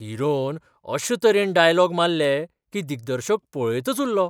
Heron अशे तरेन dialogue मारले की दिग्दर्शक पळयतच उरलो.